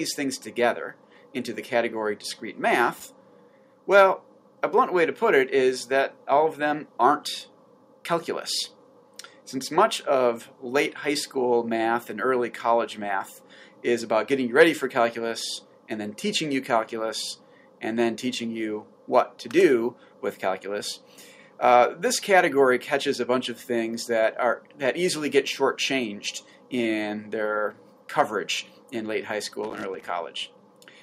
these things together into the category discrete math, well, a blunt way to put it is that all of them aren't calculus. Since much of late high school math and early college math is about getting you ready for calculus and then teaching you calculus and then teaching you what to do with calculus, uh, this category catches a bunch of things that are that easily get shortchanged in their coverage in late high school and early college.